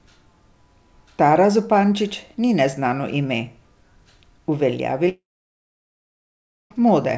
Tara Zupančič ni neznano ime, uveljavila mode.